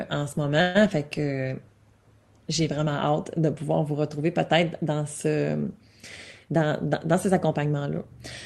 en ce moment, fait que j'ai vraiment hâte de pouvoir vous retrouver peut-être dans ce dans, ces accompagnements-là.